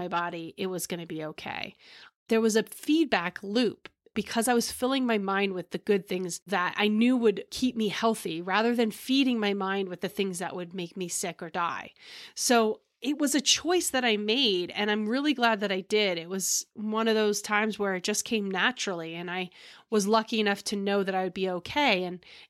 my body it was going to be okay. There was a feedback loop because I was filling my mind with the good things that I knew would keep me healthy rather than feeding my mind with the things that would make me sick or die. So it was a choice that I made and I'm really glad that I did. It was one of those times where it just came naturally and I was lucky enough to know that I would be okay. And